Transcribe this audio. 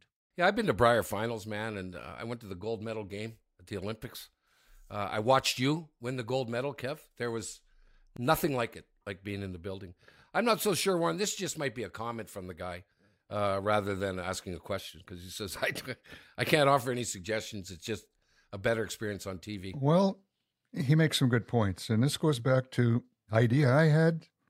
Yeah, I've been to Brier Finals, man, and uh, I went to the gold medal game at the Olympics. Uh, I watched you win the gold medal, Kev. There was nothing like it like being in the building. I'm not so sure, Warren. This just might be a comment from the guy uh, rather than asking a question because he says, I, I can't offer any suggestions. It's just a better experience on TV. Well, he makes some good points. And this goes back to idea I had